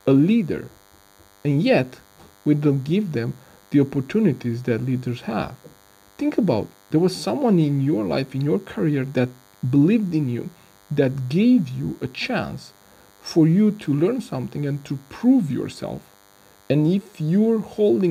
a leader. And yet, we don't give them the opportunities that leaders have. Think about there was someone in your life, in your career, that believed in you, that gave you a chance for you to learn something and to prove yourself. And if you're holding